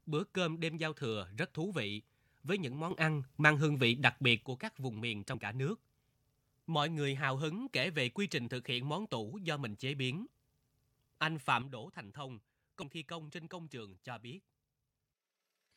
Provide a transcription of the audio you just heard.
bữa cơm đêm giao thừa rất thú vị, với những món ăn mang hương vị đặc biệt của các vùng miền trong cả nước. Mọi người hào hứng kể về quy trình thực hiện món tủ do mình chế biến. Anh Phạm Đỗ Thành Thông, công thi công trên công trường cho biết.